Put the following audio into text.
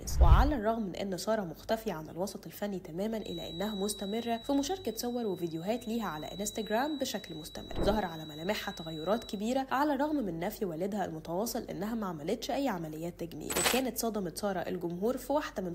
يونس وعلى الرغم من أن سارة مختفية عن الوسط الفني تماما إلا أنها مستمرة في مشاركة صور وفيديوهات ليها على انستجرام بشكل مستمر ظهر على ملامحها تغيرات كبيرة على الرغم من نفي والدها المتواصل أنها ما عملتش أي عمليات تجميل وكانت صدمت سارة الجمهور في واحدة من